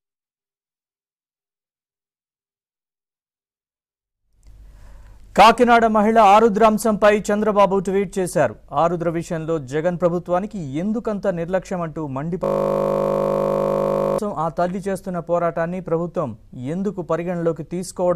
కాకినాడ మహిళ ఆరుద్రాంశంపై చంద్రబాబు ట్వీట్ చేశారు ఆరుద్ర విషయంలో జగన్ ప్రభుత్వానికి ఎందుకంత నిర్లక్ష్యం అంటూ మండిపడ్డారు కోసం ఆ తల్లి చేస్తున్న పోరాటాన్ని ప్రభుత్వం ఎందుకు పరిగణలోకి తీసుకోవడం